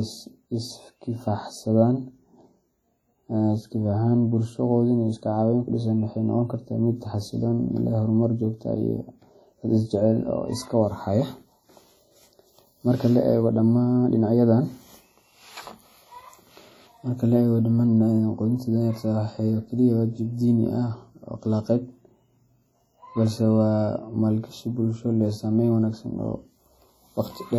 is-kifaaxaan. Bulsho quudin iyo iscaawin ku dhisan waxay noqon kartaa mid xasilloon, leh horumar joogto ah, iyo dad isjecel oo iska war haya. Marka la eego dhammaan dhinacyadan, qudinta danyarta ma aha oo kaliya waajib diini ah ama akhlaaqeed, balse waa maalgashi bulsho oo leh saameyn wanaagsan oo waqti dheer